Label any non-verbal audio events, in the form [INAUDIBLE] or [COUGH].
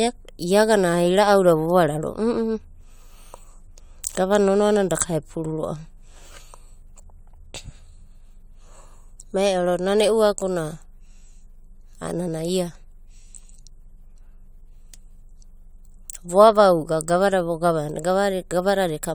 i'a gana ai ra'au na vo vararoa [NOISE] gava nonoana daka e puru roava. Mai ero e'u agona, anana ia, voava uga gavada vogavanda gavadada